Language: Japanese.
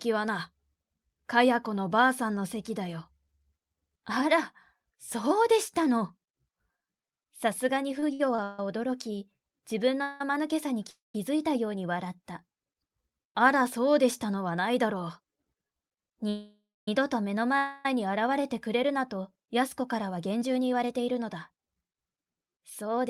はな、かや子のばあさんの席だよ。あら、そうでしたの。さすがにふよは驚き、自分の間抜けさに気づいたように笑った。あら、そうでしたのはないだろう。二度と目の前に現れてくれるなと、安子からは厳重に言われているのだ。そう